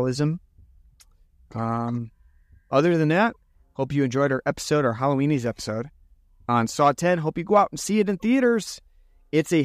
um, other than that, hope you enjoyed our episode, our Halloweenies episode on Saw 10. Hope you go out and see it in theaters. It's a